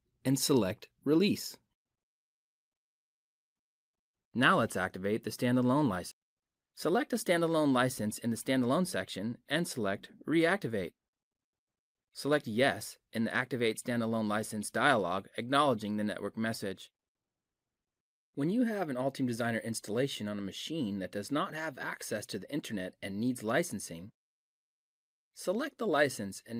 and select Release. Now let's activate the standalone license. Select a standalone license in the standalone section and select Reactivate. Select Yes in the Activate Standalone License dialog, acknowledging the network message. When you have an Altium Designer installation on a machine that does not have access to the internet and needs licensing, select the license and